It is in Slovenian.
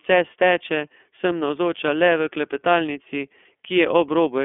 proces steče, sem navzoča le v klepetalnici, ki je ob robu